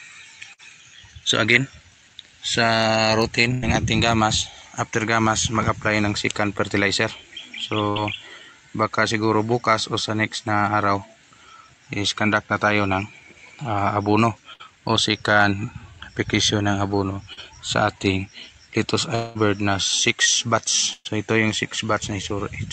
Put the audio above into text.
so again sa routine ng ating gamas after gamas mag apply ng sikan fertilizer so baka siguro bukas o sa next na araw is conduct na tayo ng uh, abono o sikan application ng abono sa ating Litos Iceberg na 6 bats. So ito yung 6 bats na itsura,